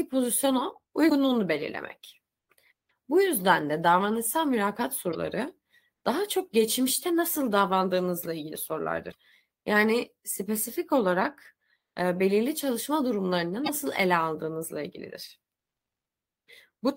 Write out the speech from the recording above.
pozisyona uygunluğunu belirlemek. Bu yüzden de davranışsal mülakat soruları daha çok geçmişte nasıl davrandığınızla ilgili sorulardır. Yani spesifik olarak e, belirli çalışma durumlarını nasıl ele aldığınızla ilgilidir. Bu